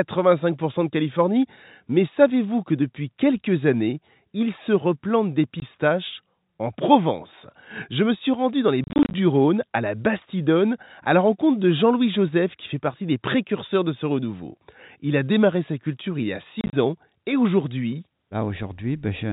85% de Californie. Mais savez-vous que depuis quelques années, il se replante des pistaches en Provence. Je me suis rendu dans les Bouches du Rhône, à la Bastidonne, à la rencontre de Jean-Louis Joseph qui fait partie des précurseurs de ce renouveau. Il a démarré sa culture il y a 6 ans et aujourd'hui... aujourd'hui, ben, j'ai